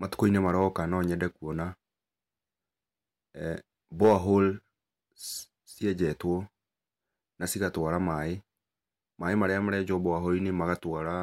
matukũ-inĩ maroka no nyende kuona borehole cienjetwo na cigatwara maĩ. Maĩ marĩa marenjwo borehole -inĩ magatwara